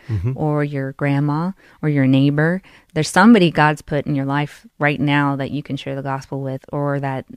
mm-hmm. or your grandma or your neighbor. There's somebody God's put in your life right now that you can share the gospel with, or that